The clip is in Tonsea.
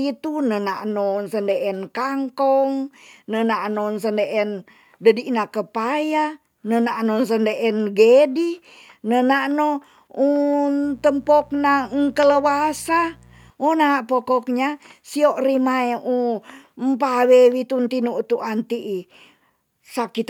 witun nenaan non sendeen kangkong nenaan non sendeen dedina kepaya nenaan non sendeen gedi nena no un tempok na ung kelewasa ona pokoknya sio rumae un mpawe witun tinutuan tii saki